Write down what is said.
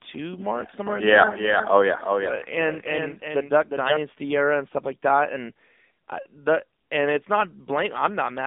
mark somewhere in yeah. there. Oh yeah. Uh, and and the Duck Dynasty era and stuff like that and uh, the and it's not blame I'm not mad